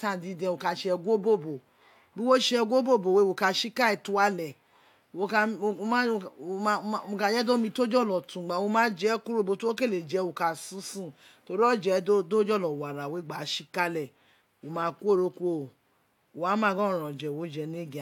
atan diden wo ka da tse egun obobo, bin wo tse egun obobo we wo ka tsikale to ale, wo ma uje ka je di omj ti ojolo tun gba wo ma je kuro ubo to wo kele je wo ka susun ten oje we do jolo wo ara we gba ra tsikale wo ma kuoro kuro, wo waima gin oronron oje wo je ni egin